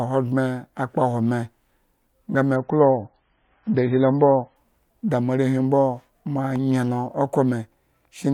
ahogbren akpohwo m nga nme klo da ahi amboda moarewhi mbo ma nye lo okhro me shine